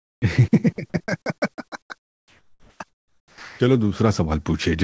चलो दूसरा सवाल पूछिए